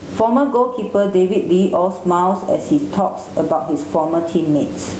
former goalkeeper David Lee all smiles as he's talks about his former team mates